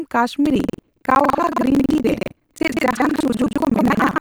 Kashmiri kahwa green tea ᱨᱮ ᱪᱮᱫ ᱡᱟᱦᱟᱸᱱ ᱥᱩᱡᱩᱠ ᱠᱚ ᱢᱮᱱᱟᱜᱼᱟ